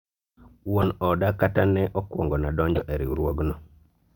wuon oda kata ne okwongona donjo e riwruogno